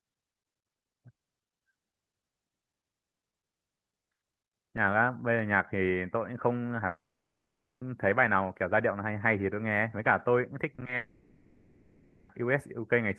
nhạc á bây giờ nhạc thì tôi cũng không hẳn cũng thấy bài nào kiểu giai điệu nó hay hay thì tôi nghe với cả tôi cũng thích nghe US UK ngày